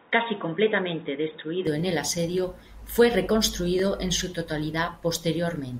casi completamente destruido en el asedio, fue reconstruido en su totalidad posteriormente.